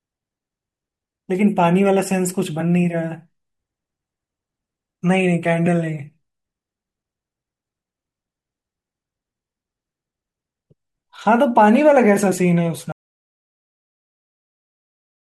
लेकिन पानी वाला सेंस कुछ बन नहीं रहा है नहीं नहीं कैंडल नहीं हाँ तो पानी वाला कैसा सीन है उसका